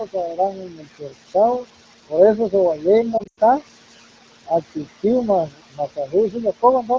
saran iniqueshaud, por eso shawey monta aquiquiu masajuy shi apo andoy